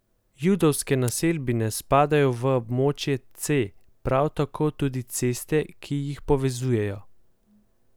Judovske naselbine spadajo v območje C, prav tako tudi ceste, ki jih povezujejo.